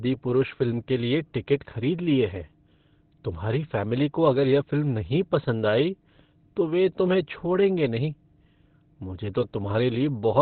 "Adipurush" film के लिए ticket खरीद लिए हैं, तुम्हारी फ़ैमिली को अगर यह फ़िल्म नहीं पसंद आई, तो वे तुम्हें छोड़ेंगे नहीं। मुझे तो तुम्हारे लिए बहुत